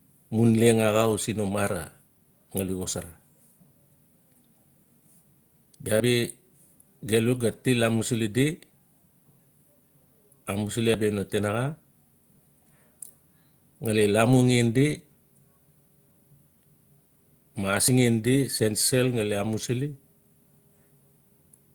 mun leng axau siin no mara ngali xosara. Bia bi gelu ga til amusili di. amusili abia no tinaxa ngali lamuan di ma asingen di siin sel ngali amusili